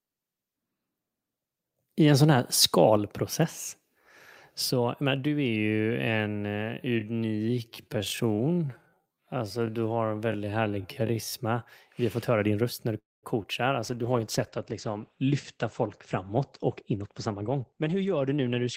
I en sån här skalprocess, så men du är ju en eh, unik person Alltså du har en väldigt härlig karisma. Vi har fått höra din röst när du coachar. Alltså du har ju ett sätt att liksom lyfta folk framåt och inåt på samma gång. Men hur gör du nu när du ska dela, klona dig själv också och